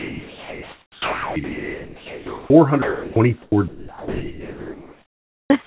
media 424 We're